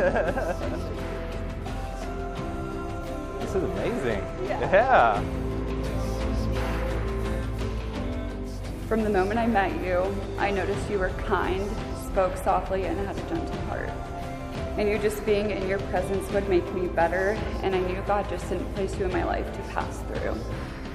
this is amazing. Yeah. yeah. From the moment I met you, I noticed you were kind, spoke softly, and had a gentle heart. And you just being in your presence would make me better, and I knew God just didn't place you in my life to pass through.